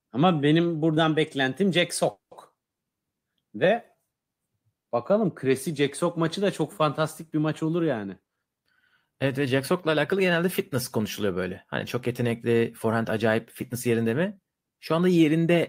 Ama benim buradan beklentim Jack Sock. Ve bakalım Kresi Jack Sock maçı da çok fantastik bir maç olur yani. Evet ve Jack Sock'la alakalı genelde fitness konuşuluyor böyle. Hani çok yetenekli, forehand acayip, fitness yerinde mi? şu anda yerinde